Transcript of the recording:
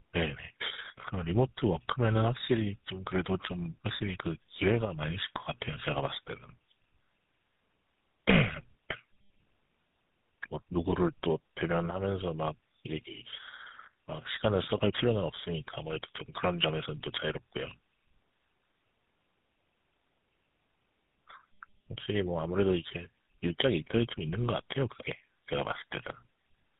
네네. 그 리모트 워크면은 확실히 좀 그래도 좀 확실히 그 기회가 많으실 것 같아요. 제가 봤을 때는. 뭐 누구를 또 대면하면서 막 얘기, 막 시간을 써갈 필요는 없으니까 아무래도 좀 그런 점에서는 또 자유롭고요. 확실히 뭐 아무래도 이제 일장 일단이 좀 있는 것 같아요. 그게. 제가 봤을 때는.